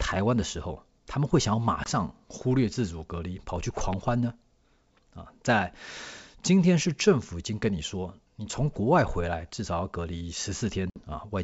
台湾的时候，他们会想要马上忽略自主隔离，跑去狂欢呢？啊，在今天是政府已经跟你说，你从国外回来至少要隔离十四天啊，外